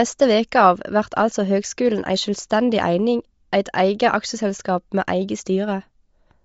neste veke av vert altså høgskulen ei sjølvstendig eining, eit eige aksjeselskap med eige styre.